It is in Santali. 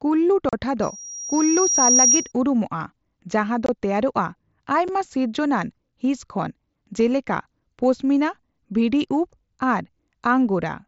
ᱠᱩᱞᱞᱩ ᱴᱚᱴᱷᱟ ᱫᱚ ᱠᱩᱞᱞᱩ ᱥᱟᱞ ᱞᱟᱹᱜᱤᱫ ᱩᱨᱩᱢᱚᱜᱼᱟ, ᱡᱟᱦᱟᱸ ᱫᱚ ᱛᱮᱭᱟᱨᱚᱜᱼᱟ ᱟᱭᱢᱟ ᱥᱤᱨᱡᱚᱱᱟᱱ ᱦᱤᱸᱥ ᱠᱷᱚᱱ ᱡᱮᱞᱮᱠᱟ ᱯᱚᱥᱢᱤᱱᱟ, ᱵᱷᱤᱰᱤ ᱩᱯᱽ ᱟᱨ ᱟᱝᱜᱳᱨᱟ ᱾